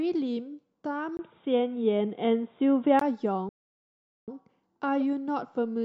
Lim Tham Sien Yen and Silvia Yong are you not familiar